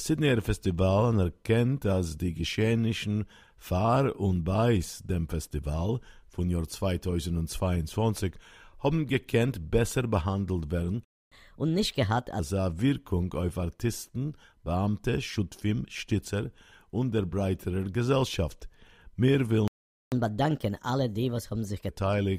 Sydneyer Festival anerkennt, dass die Geschehnischen Fahr und Beiß dem Festival von Jahr 2022 haben gekannt besser behandelt werden und nicht gehabt als eine Wirkung auf Artisten, Beamte, Schuttfilm, Stitzer und der breiteren Gesellschaft, Mir willn bedanken alle die, was hom sich geteiligt